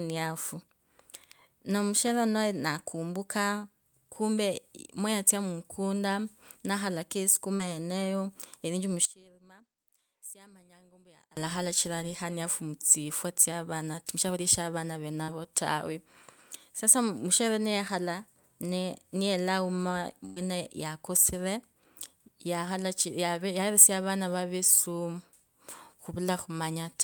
𝗏𝖺𝗏𝖾 𝖾𝗌𝗂𝗆𝗎